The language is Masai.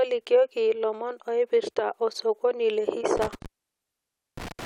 tolikioki lomon oiprta osokoni le hisa